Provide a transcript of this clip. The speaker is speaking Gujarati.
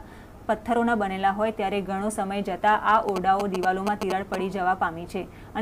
પથ્થરોના બનેલા હોય ત્યારે ઘણો સમય જતાં આ ઓરડાઓ દિવાલોમાં તિરાડ પડી જવા પામી છે